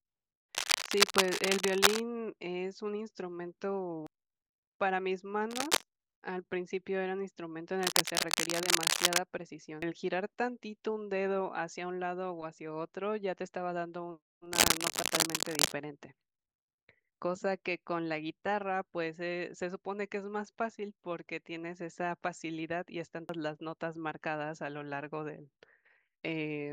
sí, pues el violín es un instrumento Para mis manos, al principio era un instrumento en el que se requería demasiada precisión. El girar tantito un dedo hacia un lado o hacia otro ya te estaba dando un- una nota totalmente diferente. Cosa que con la guitarra, pues eh, se supone que es más fácil porque tienes esa facilidad y están todas las notas marcadas a lo largo del, eh,